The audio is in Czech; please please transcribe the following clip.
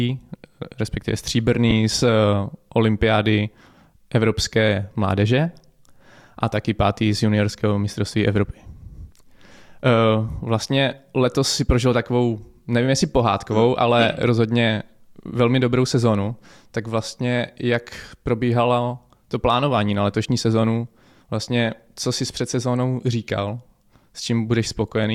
respektive stříbrný z eh, olympiády evropské mládeže a taky pátý z juniorského mistrovství Evropy. Eh, vlastně letos si prožil takovou, nevím jestli pohádkovou, no. ale rozhodně velmi dobrou sezonu. Tak vlastně jak probíhalo to plánování na letošní sezonu, vlastně co jsi před sezónou říkal, s čím budeš spokojený,